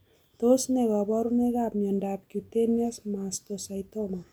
Tos ne kaborunoikab miondop cutaneous mastocytoma?